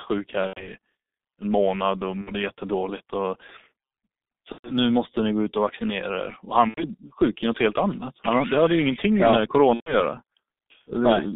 sjuk här i en månad och mådde jättedåligt. Och, så nu måste ni gå ut och vaccinera er. Och han ju sjuk i något helt annat. Han, det hade ju ingenting ja. med corona göra. Nej.